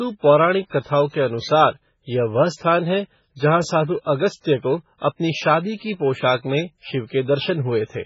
पौराणिक कथाओं के अनुसार, यह वह स्थान है जहाँ साधू अगस्त्य को अपनी शादी की पोशाक में शिव के दर्शन हुए थे।